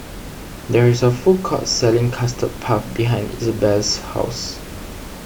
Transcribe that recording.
there is a food court selling Custard Puff behind Izabelle's house